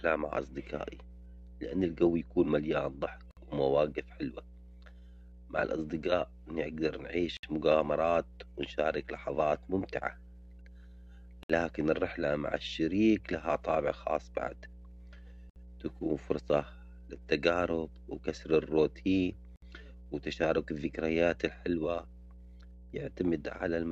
رحلة مع أصدقائك أم مع شريكك؟